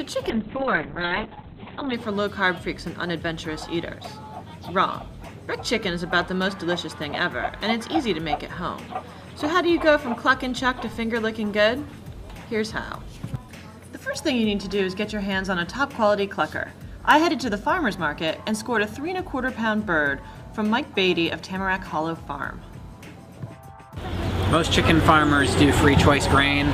Chicken's boring, right? It's only for low-carb freaks and unadventurous eaters. Wrong. Brick chicken is about the most delicious thing ever, and it's easy to make at home. So how do you go from cluck and chuck to finger licking good? Here's how. The first thing you need to do is get your hands on a top quality clucker. I headed to the farmer's market and scored a three and a quarter pound bird from Mike Beatty of Tamarack Hollow Farm. Most chicken farmers do free choice grain,